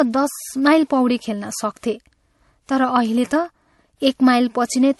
दस माइल पौडी खेल्न सक्थेँ तर अहिले त एक माइलपछि नै